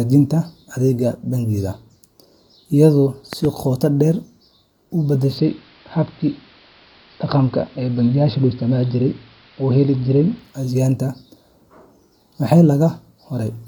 hagaajinta adeega bangiyada, iyadoo si qoto dheer u beddeshay habkii dhaqameed ee macaamiishu u heli jireen adeegyada maaliyadeed. Waxaa laga guuray